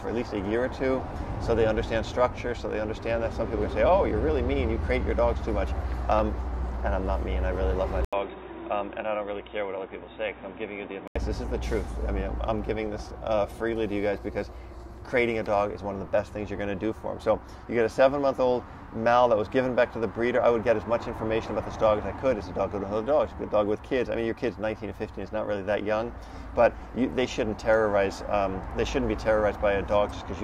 for at least a year or two so they understand structure, so they understand that. Some people can say, oh, you're really mean. You crate your dogs too much. Um, and I'm not me, and I really love my dogs, um, and I don't really care what other people say because I'm giving you the advice. This is the truth. I mean, I'm, giving this uh, freely to you guys because creating a dog is one of the best things you're going to do for him. So you get a seven-month-old Mal that was given back to the breeder. I would get as much information about this dog as I could. Is a dog good with other dogs? Good dog with kids? I mean, your kid's 19 to 15 is not really that young, but you, they shouldn't terrorize. Um, they shouldn't be terrorized by a dog just because